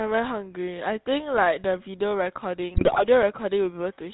I'm very hungry I think like the video recording the audio recording will be able to